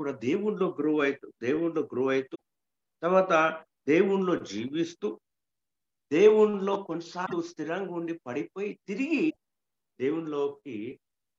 కూడా దేవుణ్ణిలో గ్రో అవుతూ దేవుణ్ణిలో గ్రో అవుతూ తర్వాత దేవుణ్ణిలో జీవిస్తూ దేవుణ్ణిలో కొన్నిసార్లు స్థిరంగా ఉండి పడిపోయి తిరిగి దేవునిలోకి